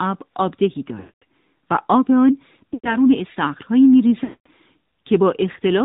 آبدهی دارد و آب آن به درون استخرهایی می ریزد که با اختلاف